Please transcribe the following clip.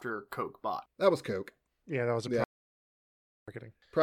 after Coke bought? That was Coke. Yeah, that was a product marketing.